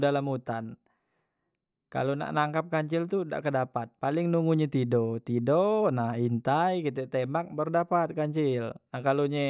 dalam utan kalo nak nangkap kancil tu dak kedapat paling nunggu nyo tido, tido nah intai kite tembak baru dapat tu kancil nah kalo nye